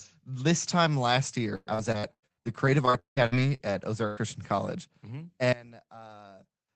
This time last year, I was at the Creative Arts Academy at Ozark Christian College, mm-hmm. and uh,